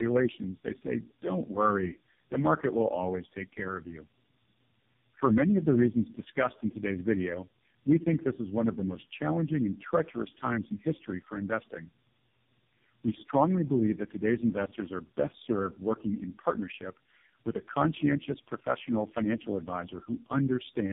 valuations, they say, Don't worry, the market will always take care of you. For many of the reasons discussed in today's video, we think this is one of the most challenging and treacherous times in history for investing. We strongly believe that today's investors are best served working in partnership with a conscientious professional financial advisor who understands